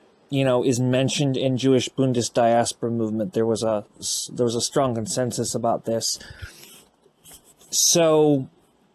you know, is mentioned in Jewish Bundist diaspora movement. There was a there was a strong consensus about this. So,